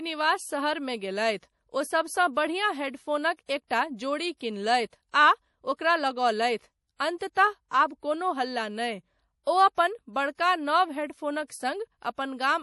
श्रीनिवास शहरमे गेलथि। ओ सबसँ बढ़िया हेडफ़ोनक एकटा जोड़ी किनलथि आ ओकरा लगोलथि। अन्ततः..आब कोनो हल्ला नहि! ओ अपन बड़का नव हेडफोनक सङ्ग अपन गाम